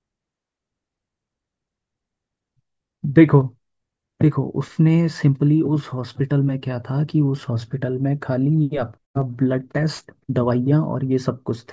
देखो देखो उसने सिंपली उस हॉस्पिटल में क्या था कि उस हॉस्पिटल में खाली ये आपका ब्लड टेस्ट दवाइयाँ और ये सब कुछ